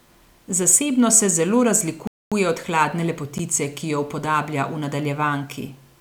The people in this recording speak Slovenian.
Zasebno se zelo razlikuje od hladne lepotice, ki jo upodablja v nadaljevanki.